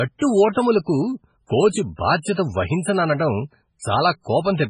జట్టు ఓటములకు కోచ్ బాధ్యత వహించననడం చాలా కోపం